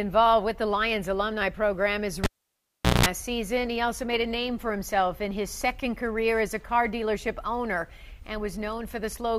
involved with the Lions alumni program as last season. He also made a name for himself in his second career as a car dealership owner and was known for the slogan